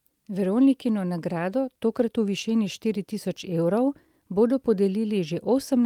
Veronikino nagrado, tokrat v višini štiri tisoč evrov, bodo podelili že